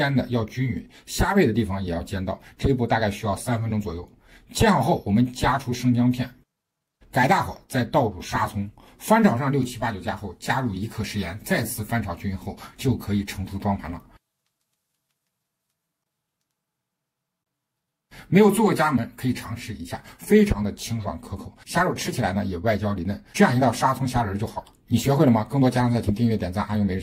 煎的要均匀，虾背的地方也要煎到。这一步大概需要三分钟左右。煎好后，我们加出生姜片，改大火，再倒入沙葱，翻炒上六七八九下后，加入一克食盐，再次翻炒均匀后，就可以盛出装盘了。没有做过家门，可以尝试一下，非常的清爽可口。虾肉吃起来呢，也外焦里嫩，这样一道沙葱虾仁就好了。你学会了吗？更多家常菜请订阅、点赞。阿勇每日